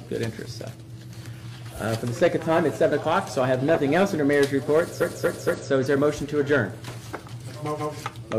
good interest. So. Uh, for the sake of time, it's 7 o'clock, so I have nothing else in our mayor's report. So is there a motion to adjourn? Motion.